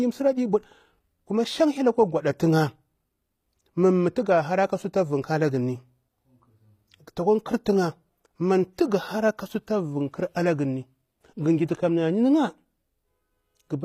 adi shang hyel akwa gwaɗa ti'ya, mummu tha ga harari ka sutu ta vung kalaghari ta kwa khartun'ya ka sututa vungkharalaghari gha ghita am'yani na'iya mri mah gha